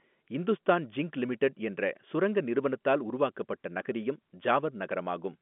Hindustan zinc limited என்ற சுரங்க நிறுவனத்தால் உருவாக்கப்பட்ட நகரியம் ஜாவர் நகரமாகும்.